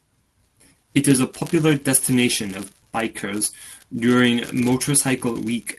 It is a popular destination of bikers during Motorcycle Week